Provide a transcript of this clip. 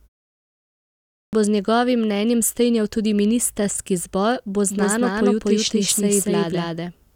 bo z njegovim mnenjem strinjal tudi ministrski zbor, bo znano po jutrišnji seji vlade.